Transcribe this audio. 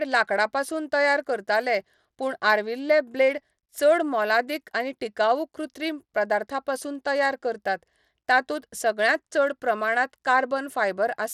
लांकडापसून तयार करताले, पूण आर्विल्ले ब्लेड चड मोलादीक आनी टिकाऊ कृत्रीम पदार्थापसून तयार करतात, तातूंत सगळ्यांत चड प्रमाणांत कार्बन फायबर